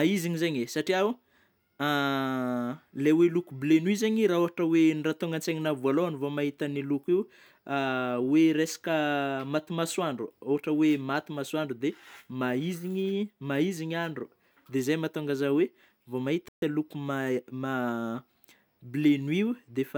maiziny zegny e satria o ilay hoe loko bleu nuit zegny raha ohatra hoe ny raha tonga an-tsaigninahy voalohany vao mahita io loko io hoe resaka maty masoandro ôhatra hoe maty masoandro dia maizigny maizigny andro dia zay mahatonga zaho hoe vao mahita loko maI- ma- bleu nuit o dia efa